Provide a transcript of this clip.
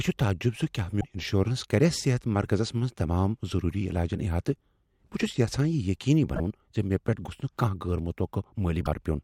چھ تعجب زِ کیٛاہ میون انشورنس کریا صحت مرکزس منز تمام ضروری علاجن احاطہٕ۔ بہٕ چھس یژھان یہ یقینی بناون ز مےٚ پیٹھ گوٚژھ نہٕ کانٛہہ غیر متوقع مٲلی بار پیون۔